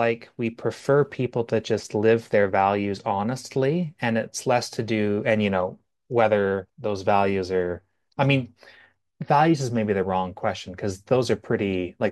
like we prefer people to just live their values honestly, and it's less to do, and you know, whether those values are, I mean, Values is maybe the wrong question because those are pretty, like